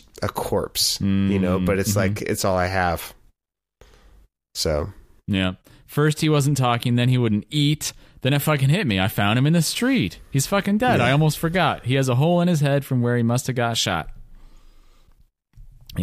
a corpse, mm-hmm. you know. Hmm, but it's mm-hmm. like it's all I have. So yeah. First he wasn't talking, then he wouldn't eat, then it fucking hit me. I found him in the street. He's fucking dead. Yeah. I almost forgot. He has a hole in his head from where he must have got shot.